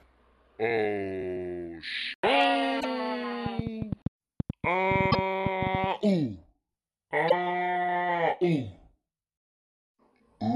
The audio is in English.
Oh, sh- Oh! Uh, ooh! Uh, Ooh, oh